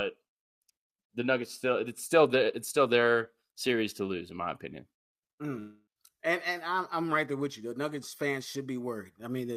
But the Nuggets still it's still the, it's still their series to lose, in my opinion. Mm. And and I'm I'm right there with you. The Nuggets fans should be worried. I mean, the